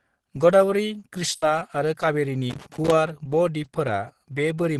ग'दावरी, कृष्णा आरो काबेरीनि गुवार ब-द्वीपफोरा बे